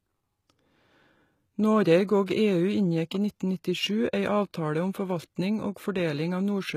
Noreg og EU inngjekk i 1997 ei avtale om forvaltning og fordeling av